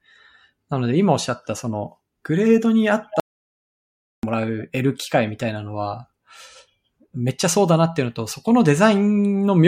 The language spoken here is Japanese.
なので今おっしゃったそのグレードに合ったもらう得る機会みたいなのはめっちゃそうだなっていうのとそこのデザインの妙